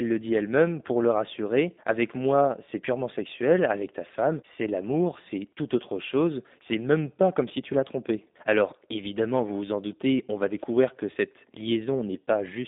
elle le dit elle-même pour le rassurer, avec moi c'est purement sexuel, avec ta femme c'est l'amour, c'est tout autre chose, c'est même pas comme si tu l'as trompée. Alors évidemment, vous vous en doutez, on va découvrir que cette liaison n'est pas juste